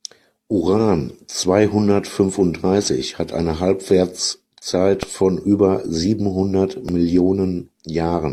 Uran-zweihundertfünfunddreißig hat eine Halbwertszeit von über siebenhundert Millionen Jahren.